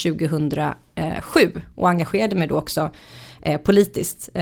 2007 och engagerade mig då också politiskt